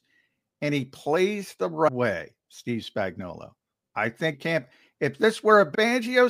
and he plays the right way, Steve Spagnuolo. I think can't if this were a Fangio